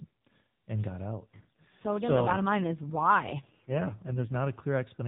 and got out. So again, so, the bottom line is why. Yeah, and there's not a clear explanation